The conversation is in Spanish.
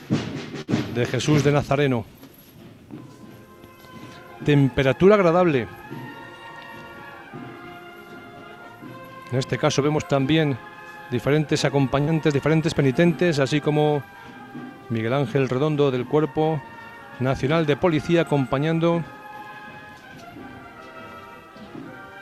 de Jesús de Nazareno. Temperatura agradable. En este caso vemos también diferentes acompañantes, diferentes penitentes, así como Miguel Ángel Redondo del Cuerpo Nacional de Policía acompañando